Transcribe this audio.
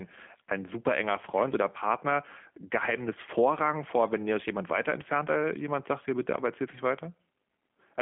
ein super enger Freund oder Partner Geheimnis Vorrang vor, wenn euch jemand weiter entfernt, äh, jemand sagt, hier bitte, arbeitet erzählt nicht weiter?